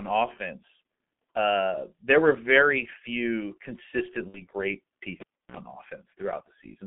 offense, uh, there were very few consistently great pieces on offense throughout the season.